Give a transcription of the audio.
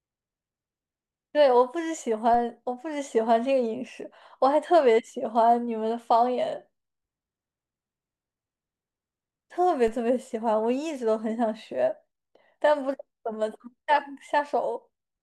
对，我不只喜欢，我不只喜欢这个饮食，我还特别喜欢你们的方言，特别特别喜欢，我一直都很想学，但不知道怎么下下手。